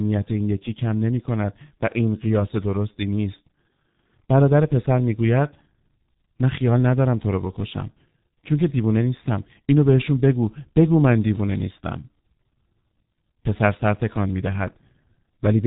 اهمیت این یکی کم نمی کند و این قیاس درستی نیست. برادر پسر میگوید من خیال ندارم تو رو بکشم چون که دیوونه نیستم اینو بهشون بگو بگو من دیوونه نیستم پسر سرتکان تکان میدهد ولی به